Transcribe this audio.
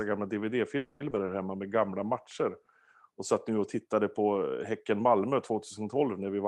gamla dvd-filmer här hemma med gamla matcher. Och satt nu och tittade på Häcken-Malmö 2012 när vi